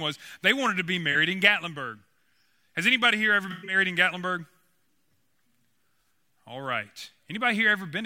was they wanted to be married in Gatlinburg. Has anybody here ever been married in Gatlinburg? All right. Anybody here ever been to